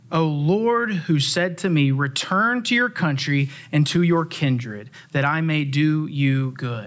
O Lord, who said to me, Return to your country and to your kindred, that I may do you good.